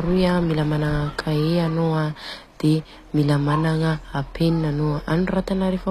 an mila managna cahier anô an mila managna penina anô anoratanô